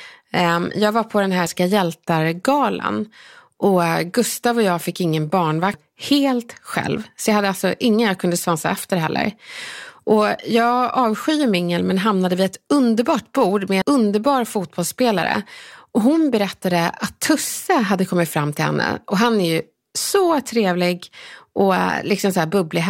Ehm, jag var på den här Svenska hjältar-galan och eh, Gustav och jag fick ingen barnvakt helt själv. Så jag hade alltså ingen jag kunde svansa efter heller. Och jag avskyr mingel men hamnade vid ett underbart bord med underbar fotbollsspelare. Och hon berättade att Tusse hade kommit fram till henne och han är ju så trevlig och eh, liksom så här bubblig,